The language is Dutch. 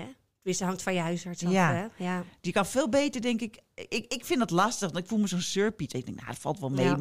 hè? Dus hangt van je huisarts af. Ja. Hè? ja. Die kan veel beter, denk ik. Ik, ik vind dat lastig. Want ik voel me zo'n surpiet. Ik denk, nou, het valt wel mee